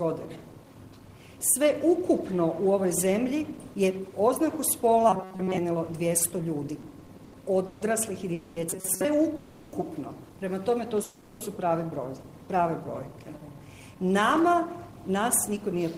godina. Sve ukupno u ovoj zemlji je oznaku spola promijenilo 200 ljudi, odraslih i djece. Sve ukupno. Prema tome to su prave, brojke. Nama, nas niko nije